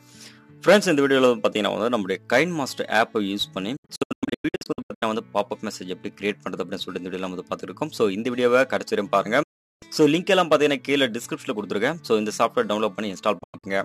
friends இந்த வீடியோவில் வந்து பார்த்தீங்கன்னா வந்து நம்மளுடைய கைன் மாஸ்டர் ஆப்பை யூஸ் பண்ணி ஸோ நம்முடைய வீடியோஸ்க்கு வந்து பார்த்தீங்கன்னா வந்து பாப்அப் மெசேஜ் எப்படி கிரியேட் பண்ணுறது அப்படின்னு சொல்லிட்டு இந்த வீடியோலாம் வந்து பார்த்துருக்கோம் ஸோ இந்த வீடியோவை கடைச்சிரும் பாருங்கள் ஸோ லிங்க் எல்லாம் பார்த்தீங்கன்னா கீழே டிஸ்கிரிப்ஷனில் கொடுத்துருக்கேன் ஸோ இந்த சாஃப்ட்வேர் டவுன்லோட் பண்ணி இன்ஸ்டால் பண்ணிக்கோங்க